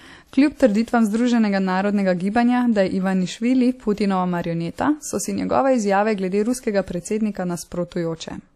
Kljub trditvam Združenega narodnega gibanja, da je Ivanišvili Putinova marioneta, so si njegove izjave glede ruskega predsednika nasprotujoče.